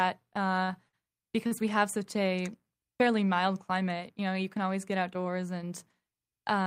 that uh, because we have such a fairly mild climate. You know, you can always get outdoors and uh,